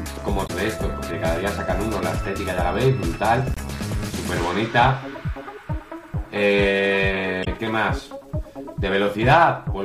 como de estos, porque pues cada día sacan uno, la estética ya la veis, brutal, súper bonita eh, ¿Qué más? De velocidad, pues